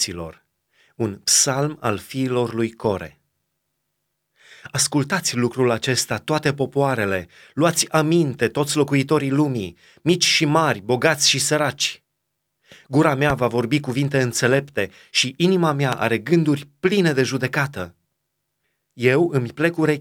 un psalm al fiilor lui Core. Ascultați lucrul acesta, toate popoarele, luați aminte toți locuitorii lumii, mici și mari, bogați și săraci. Gura mea va vorbi cuvinte înțelepte și inima mea are gânduri pline de judecată. Eu îmi plec urechea